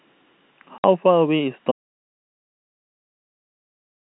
how far away is